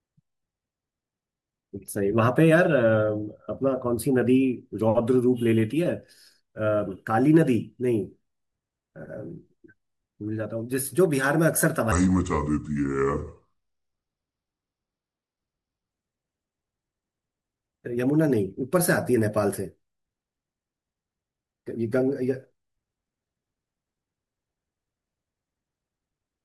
सही वहां पे यार अ, अपना कौन सी नदी रौद्र रूप ले लेती है अ, काली नदी नहीं अ, भूल जाता हूँ जिस जो बिहार में अक्सर तबाही मचा देती है यार यमुना नहीं ऊपर से आती है नेपाल से ये गंग या,